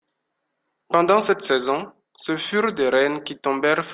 Pendant cette saison, ce furent des rennes qui tombèrent